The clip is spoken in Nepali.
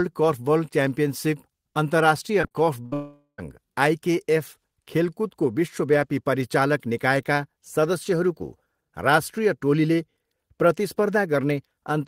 कोर्फबल च्याम्पियनसिप अन्तर्राष्ट्रिय कोर्फबल आइकेएफ, खेलकुदको विश्वव्यापी परिचालक निकायका सदस्यहरूको राष्ट्रिय टोलीले प्रतिस्पर्धा गर्ने